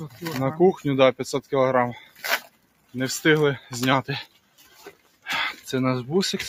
На кухню, да, 500 кг. Не встигли зняти. Це наш бусик,